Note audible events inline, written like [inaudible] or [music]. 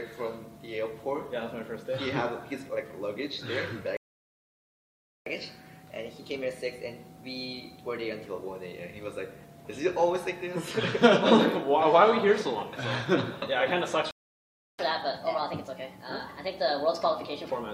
from the airport. Yeah, that was my first day. He had his like luggage there, [laughs] baggage, and he came here at 6 and we were there until 1 a.m. He was like, is he always like this? [laughs] [laughs] why, why, are we here so long? So, [laughs] yeah, it kind of sucks for that, but overall, I think it's okay. Uh, hmm? I think the world's qualification format